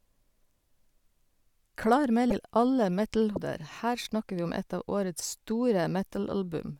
Klar melding til alle metalhoder; her snakker vi om ett av årets store metalalbum!